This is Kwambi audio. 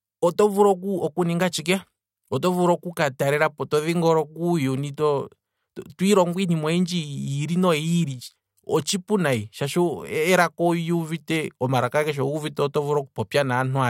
oto vulu okunga tshike oto vulu, oto vulu okuka ta lelapo todhi ngoloka uuyuni twiilongo iinima oyindji yiili noyiili, otshipu nayi, shaashi elaka owuli uvite, oto vulu oku popya naantu